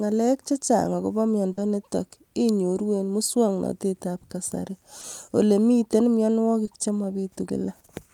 Ng'alek chechang' akopo miondo nitok inyoru eng' muswog'natet ab kasari ole mito mianwek che mapitu kila